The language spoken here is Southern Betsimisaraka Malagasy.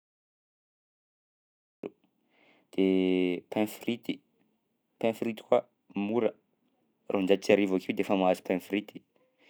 de pain frity, pain frity koa mora roanjato sy arivo akeo de efa mahazo pain frity